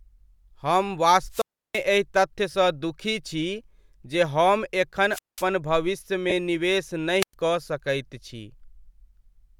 हम वास्तवमे एहि तथ्यसँ दुखी छी जे हम एखन अपन भविष्यमे निवेश नहि कऽ सकैत छी।